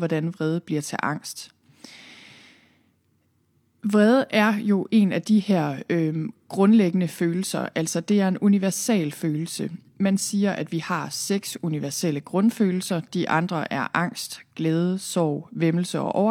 hvordan vrede bliver til angst. Vrede er jo en af de her øh, grundlæggende følelser, altså det er en universal følelse. Man siger, at vi har seks universelle grundfølelser. De andre er angst, glæde, sorg, vemmelse og